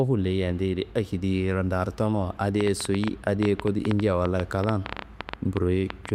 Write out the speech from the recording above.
kufu leyia ndeyedi akediyiro dartano adi- ye soyi adi- ye kodi injia Wallayi klan burowoyei